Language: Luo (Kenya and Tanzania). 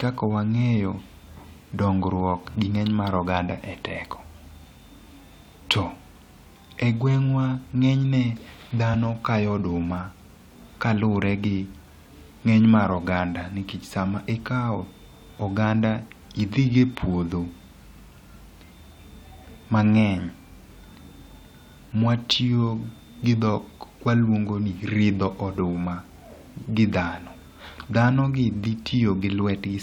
kaka wang'eyo dongruok gi nge'ny mar oganda e teko to e gweng'wa nge'nyne dhano kayo oduma kaluwore gi nge'ny mar oganda, nikech sama ikawo oganda idhigo e puodho mange'ny mwatiyogo gi thok kwaluongo ni ridho oduma gi dhano, thanogi thitiyo gi